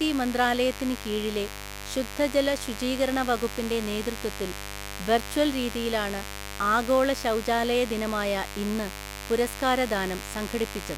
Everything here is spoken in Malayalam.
മന്ത്രാലയത്തിന് കീഴിലെ, ശുദ്ധജല ശുചീകരണ വകുപ്പിന്റെ നേതൃത്വത്തിൽ വെർച്വൽ രീതിയിലാണ് ആഗോള ശൗചാലയ ദിനമായ ഇന്ന് പുരസ്കാരദാനം സംഘടിപ്പിച്ചത്.